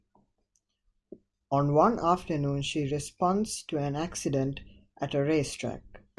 On one afternoon, she responds to an accident at a racetrack.